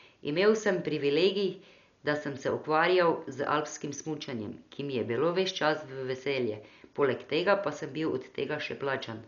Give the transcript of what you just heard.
Imel sem privilegij, da sem se ukvarjal z alpskim smučanjem, ki mi je bilo ves čas v veselje, poleg tega pa sem bil od tega še plačan.